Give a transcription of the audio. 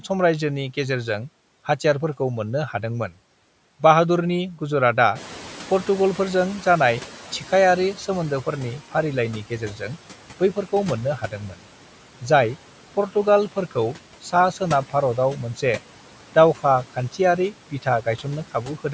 साम्रायजोनि गेजेरजों हाथियारफोरखौ मोन्नो हादोंमोन, बाहादुरनि गुजरातआ पुर्तगालिफोरजों जानाय थिखायारि सोमोन्दोफोरनि फारिलायनि गेजेरजों बैफोरखौ मोन्नो हादोंमोन, जाय पुर्तगालिफोरखौ सा-सोनाब भारतआव मोनसे दावहाखान्थियारि बिथा गायसन्नो खाबु